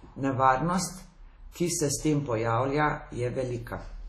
Nevarnost, ki se s tem pojavlja, je velika.